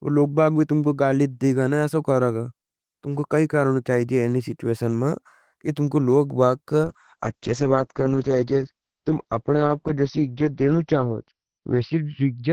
लोग बाग भी तुमका गाली देगा न असो करगा। तुमका काई करना चाहिएच दी एनी सिट्वेशन में कि तुमका लोग बाग का अच्छे से बात करना चाहिएच। तुम अपने आपका जसी इक्ज़द देनु चाहिएच। वैसे जिक्ज़द